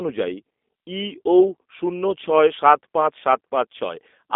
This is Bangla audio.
অনুযায়ী ই ঔ শূন্য ছয় সাত পাঁচ সাত পাঁচ ছয়